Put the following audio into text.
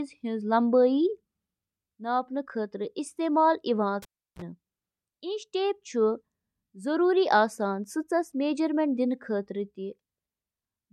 گرمی